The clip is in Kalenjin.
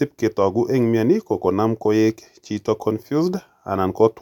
sip kotagu en mioni ko konam koig chito confused alan kotwal